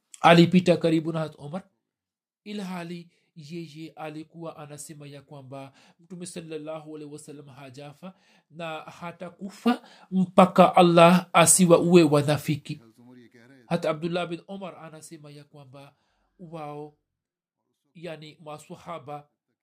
alipita karibu na omar ilhali yeye alikuwa anasema ya kwamba mtume salllahualhi wasalam hajafa na hata kufa mpaka allah asiwa uwe wanafiki hata abdullah bin omar anasema ya kwamba wao yani masahaba